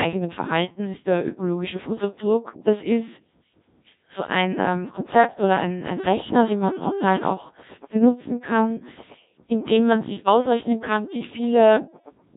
eigenen Verhalten, ist der ökologische Fußabdruck. Das ist so ein ähm, Konzept oder ein, ein Rechner, den man online auch benutzen kann, indem man sich ausrechnen kann, wie viele,